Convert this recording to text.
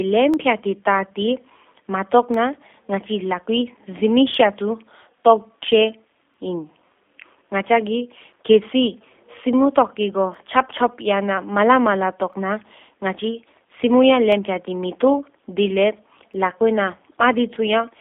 ང་ཅ་གི་ཁེལ་སེ་སེ་མོ་ཏོ་གི་ཀོ་ཆབ་ཆབ་ཡན་ན་མ་ལ་མ་ལ་ཏོག་ན་སེ་མོ་ཡ་ལེམ་བྱད་དེ་མཏོག་དེ་ལེགས་ལ་ཀོ་ན་མ་དེ་ཕྱི་ཡ་ཀེ་ཕོ་ཐེ་ཤུ་ཤིས་ནིན།